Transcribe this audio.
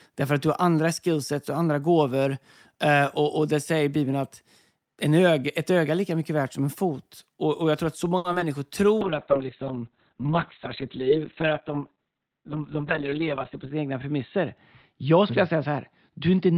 Därför att du har andra skillsets och andra gåvor. Eh, och, och det säger Bibeln att en öga, ett öga är lika mycket värt som en fot. Och, och, jag tror att så många människor tror att de liksom maxar sitt liv för att de, de, de väljer att leva sig på sina egna premisser. Jag skulle mm. säga så här, du är inte i